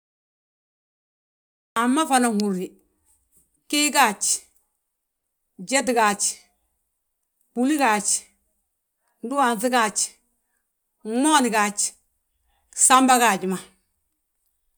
Gmaan ma hana nhúrni, ghii gaaj, gyeti gaaj, bbolu gaaj, dúhaanŧi gaaj, gmoon gaaj, gsamba gaaji ma.